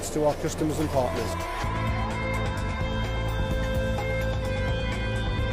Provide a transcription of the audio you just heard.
to our customers and partners.